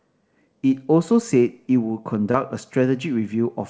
it also said it would conduct a strategy review of